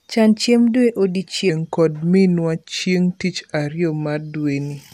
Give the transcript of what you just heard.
Chan chiemb dwe odiechieng' kod minwa chieng' tich ariyo mar dweni.